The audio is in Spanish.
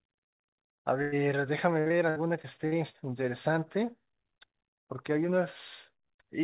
A ver, déjame ver alguna que esté interesante, porque hay unas...